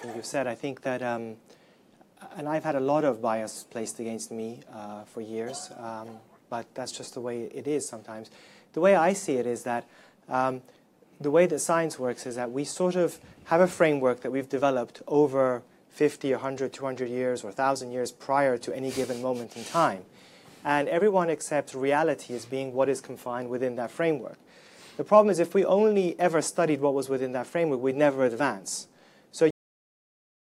you've said. I think that, um, and I've had a lot of bias placed against me uh, for years. Um, but that's just the way it is sometimes. The way I see it is that um, the way that science works is that we sort of have a framework that we've developed over 50, 100, 200 years, or 1,000 years prior to any given moment in time. And everyone accepts reality as being what is confined within that framework. The problem is if we only ever studied what was within that framework, we'd never advance. So you